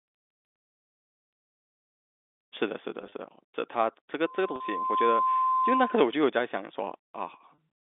是的，是的，是的，这他这个这个东西，我觉得就那刻我就有在想说啊，